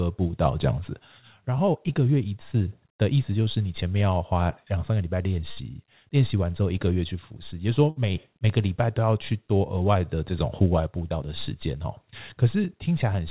步道这样子，然后一个月一次。的意思就是，你前面要花两三个礼拜练习，练习完之后一个月去服侍，也就是说，每每个礼拜都要去多额外的这种户外步道的时间哦。可是听起来很